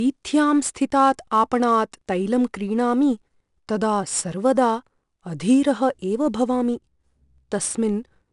वीथ्याम् स्थितात् आपणात् तैलं क्रीणामि तदा सर्वदा अधीरः एव भवामि। तस्मिन्